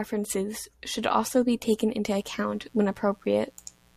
preferences should also be taken into account when appropriate.